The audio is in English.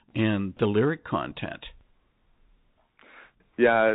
and the lyric content. Yeah,